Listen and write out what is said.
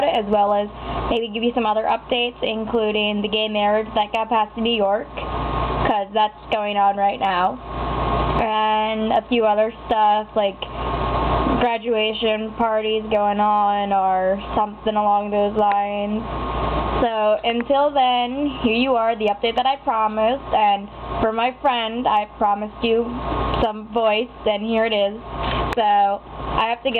it as well as maybe give you some other updates including the gay marriage that got passed in New York because that's going on right now and a few other stuff like graduation parties going on or something along those lines. So until then, here you are, the update that I promised, and for my friend, I promised you some voice, and here it is. So I have to